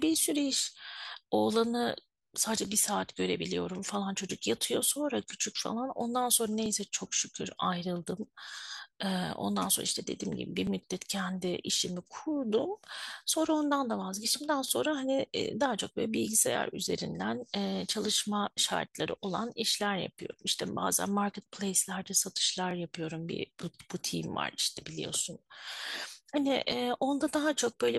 bir sürü iş. Oğlanı sadece bir saat görebiliyorum falan. Çocuk yatıyor sonra küçük falan. Ondan sonra neyse çok şükür ayrıldım. Ee, ondan sonra işte dediğim gibi bir müddet kendi işimi kurdum. Sonra ondan da vazgeçtim. Daha sonra hani e, daha çok böyle bilgisayar üzerinden e, çalışma şartları olan işler yapıyorum. İşte bazen marketplace'lerde satışlar yapıyorum. Bir bu- butiğim var işte biliyorsun. Hani e, onda daha çok böyle